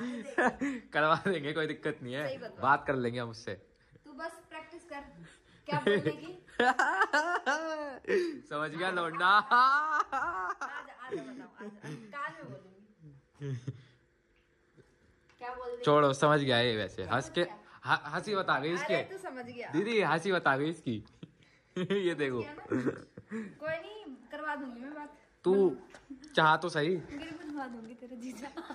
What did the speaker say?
करवा देंगे कोई दिक्कत नहीं है बात कर लेंगे हम उससे बस प्रैक्टिस कर क्या समझ गया लौटना आज की समझ क्या बोल छोड़ो समझ गया ये वैसे हंस के हंसी बता गई इसके तो समझ गया दीदी हंसी बता गई इसकी ये देखो कोई नहीं करवा दूंगी मैं बात तू चाह तो सही दूंगी तेरे जीजा